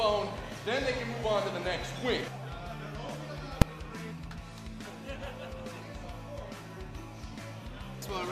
bone. Then they can move on to the next wing. This one